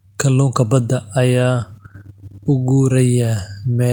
Kalluunka badda ayaa u guuraya